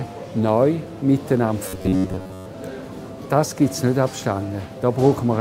die neu miteinander verbinden das gibt es nicht abstanden. Da brauchen wir